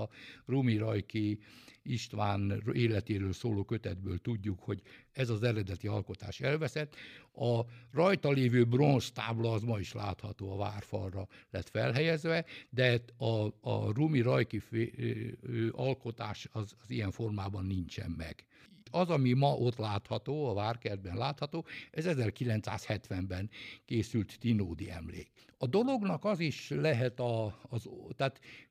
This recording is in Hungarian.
Rumi Rajki István életéről szóló kötetből tudjuk, hogy ez az eredeti alkotás elveszett. A rajta lévő bronz tábla az ma is látható, a várfalra lett felhelyezve, de hát a, a Rumi Rajki alkotás az, az ilyen formában nincsen meg az, ami ma ott látható, a Várkertben látható, ez 1970-ben készült Tinódi emlék. A dolognak az is lehet a, az, tehát